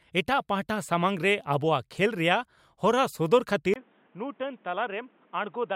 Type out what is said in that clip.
ᱮᱴᱟᱝ ᱯᱟᱦᱴᱟ ᱥᱟᱢᱟᱝᱨᱮ ᱟᱵᱚᱣᱟᱜ ᱠᱷᱮᱞ ᱨᱮᱭᱟᱜ ᱦᱚᱨᱟ ᱥᱚᱫᱚᱨ ᱠᱷᱟᱹᱛᱤᱨ ᱱᱩᱱᱟᱹᱴ ᱞᱟᱛᱟᱨᱮᱢ ᱟᱬᱜᱳ